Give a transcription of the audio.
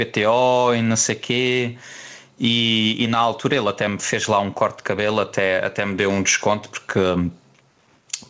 XPTO e não sei quê. E, e na altura ele até me fez lá um corte de cabelo, até, até me deu um desconto porque